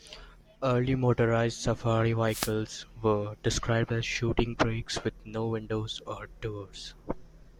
Early motorized safari vehicles were described as shooting-brakes with no windows or doors.